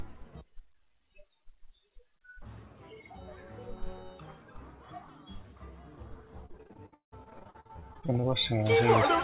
quando prossimo la sinistra questo